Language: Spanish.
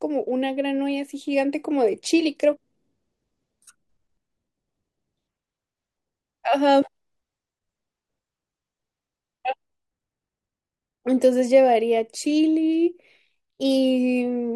como una gran olla así gigante como de chili, creo. Ajá, Entonces llevaría chili y mm,